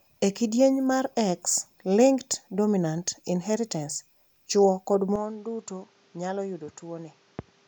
E kidieny mar x linked dominant inheritance, chuo kod mon duto nyalo yudo tuoni.